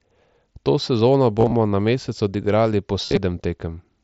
To sezono bomo na mesec odigrali po sedem tekem.